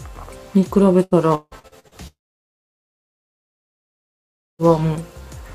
に比べたらはもう